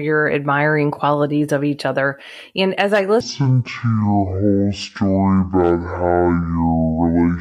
your admiring qualities of each other. And as I listened to your whole story about how your